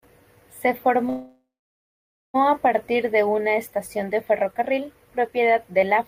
Se formó a partir de una estación de ferrocarril propiedad de La